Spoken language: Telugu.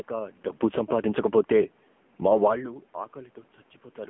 లేక, డబ్బు సంపాదించకపోతే, మా వాళ్ళు ఆకలితో చచ్చిపోతారు.